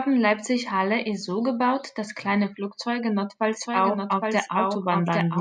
Leipzig/Halle ist so gebaut, dass kleine Flugzeuge notfalls auch auf der Autobahn landen